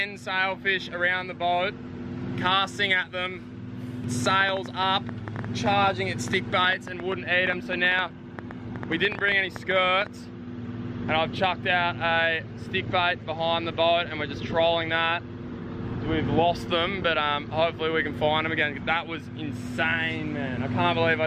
sailfish around the boat, casting at them, sails up, charging at stick baits and wouldn't eat them. So now we didn't bring any skirts and I've chucked out a stick bait behind the boat and we're just trolling that we've lost them, but um, hopefully we can find them again. That was insane, man. I can't believe I